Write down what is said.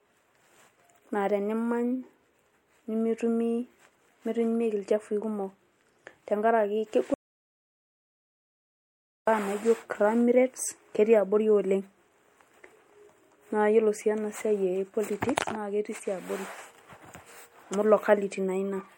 naa tenimany nemetumi nemetumieki ilchafui kumok tenkaraki kegol imbaa naijo crime rates ketii abori oleng. Naa iyiolo sii enaa siai e politics naa ketii sii abori amu locality naa ina.